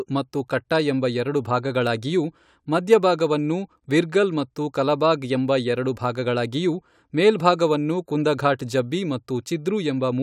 ಮತ್ತು ಕಟ್ಟ ಎಂಬ ಎರಡು ಭಾಗಗಳಾಗಿಯೂ ಮಧ್ಯಭಾಗವನ್ನು ವಿರ್ಗಲ್ ಮತ್ತು ಕಲಬಾಗ್ ಎಂಬ ಎರಡು ಭಾಗಗಳಾಗಿಯೂ ಮೇಲ್ಭಾಗವನ್ನು ಕುಂದಫಾಟ್ ಜಬ್ಬಿ ಮತ್ತು ಚಿದ್ರು ಎಂಬ